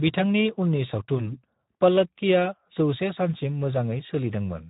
बिथांनि उननि सावथुन 'पल्लक्की'आ 100 सानसिम मोजांङै सोलिदोंमोन।